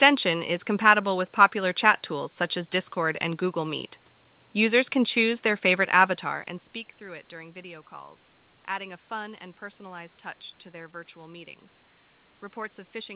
extension is compatible with popular chat tools such as Discord and Google Meet. Users can choose their favorite avatar and speak through it during video calls, adding a fun and personalized touch to their virtual meetings. Reports of phishing